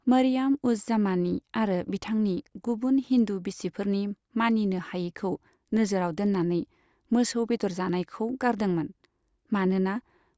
मारियाम उज जामानी आरो बिथांनि गुबुन हिन्दु बिसिफोरनि मानिनो हायैखौ नोजोराव दोन्नानै मोसौ बेदर जानायखौ गारदोंमोन, मानोना